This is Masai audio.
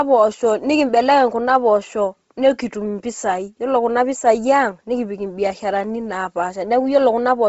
poosho nikitum mpisai, yiolo kuna pisai aang nikiasie mbiasharani napaasha neaku iyolo kunapoosho